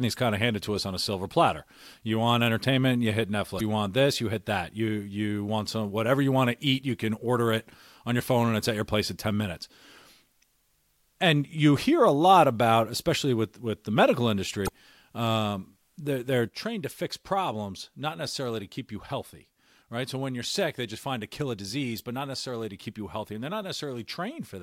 everything's kind of handed to us on a silver platter. You want entertainment, you hit Netflix. You want this, you hit that. You you want some whatever you want to eat, you can order it on your phone and it's at your place in ten minutes. And you hear a lot about, especially with with the medical industry. Um, they're, they're trained to fix problems, not necessarily to keep you healthy right? So when you're sick, they just find to kill a disease, but not necessarily to keep you healthy. And they're not necessarily trained for